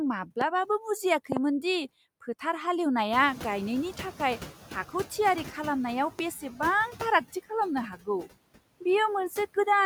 माब्लाबाबो बुजियाखैमोन दि फोथार हालेवनाया गायनायनि थाखाय हाखौ थियारि खालामनायाव बेसेबां फारागथि खालामनो हागौ। बेयो मोनसे गोदान